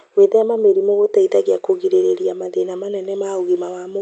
Gwĩthema mĩrimũ gũteithagia kũgirĩrĩria mathĩna manene ma ũgima wa